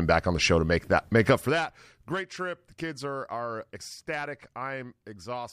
back on the show to make that make up for that. Great trip. The kids are are ecstatic. I'm exhausted.